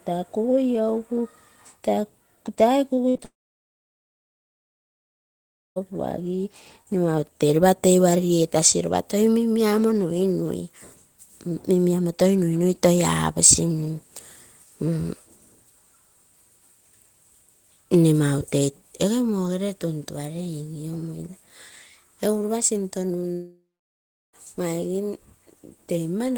taa kugui iouga tai kagui puagi ropa tei worry etasi ropa toi mim miamo nuinui, mim miamo toi nuinui toi aposi mmm nne mau tei ege mogere tun tualei in inoonuina, egu ropa sinto nun maigim te ama